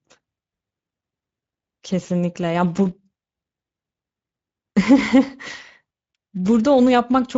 Kesinlikle. Yani bu burada onu yapmak